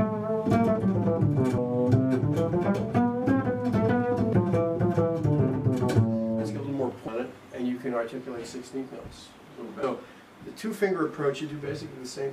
get a little more on it, and you can articulate 16th notes a little better. So the two finger approach, you do basically the same